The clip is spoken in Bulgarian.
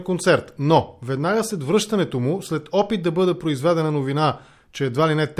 концерт. Но, веднага след връщането му, след опит да бъде произведена новина, че едва ли не